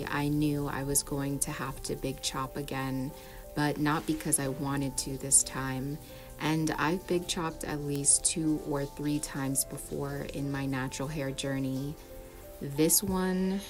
I knew I was going to have to big chop again, but not because I wanted to this time. And I've big chopped at least two or three times before in my natural hair journey. This one,